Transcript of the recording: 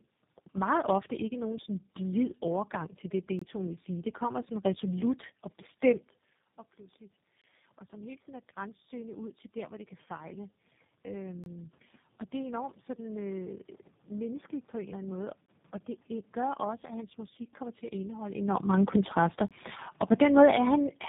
meget ofte ikke nogen sådan blid overgang til det, Beethoven vil sige. Det kommer sådan resolut og bestemt og pludseligt, og som hele tiden er grænssøgende ud til der, hvor det kan fejle. Øhm, og det er enormt sådan øh, menneskeligt på en eller anden måde, og det gør også, at hans musik kommer til at indeholde enormt mange kontraster. Og på den måde er han, har